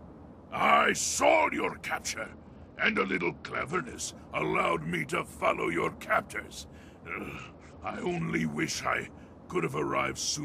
I saw your capture, and a little cleverness allowed me to follow your captors. Ugh, I only wish I could have arrived sooner